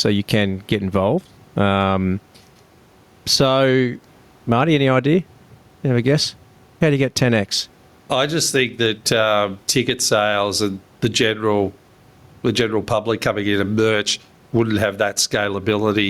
so you can get involved. Um, so, Marty, any idea? You have a guess? How do you get 10x? I just think that uh, ticket sales and the general the general public coming in and merch wouldn't have that scalability